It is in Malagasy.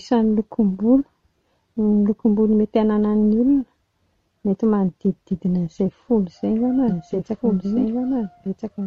isan'ny lokom-bolo ny lokom-bolo mety hananan'ny olona, mety manodidididina an'izay folo izay angamba no betsaka indrindra